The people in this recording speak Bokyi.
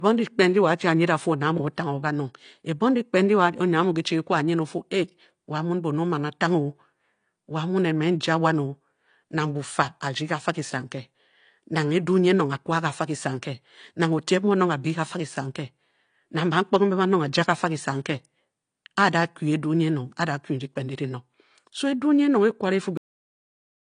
ebong dyi- kpen ndi wo achi anyide a- fu oned amu o-tanghe o kanong ebong dyikpen ndi oned amu ki cki ki kwu a nyin o- fu a a e wan mum bone, o-man a tanghe o, wan mu nen mme n-jia wan o, nang bufa a- rdi ka fa kise anke nang edu nyi enong a-kwa ke k afa kise anke, nang otieb, a-bi ke kafa kise anke, a bangkponghe mbe banong a- jia ke kafa kise anke, a- a dafkyu dyikpen ndi di nong so, edu nyi enong ekeware efu be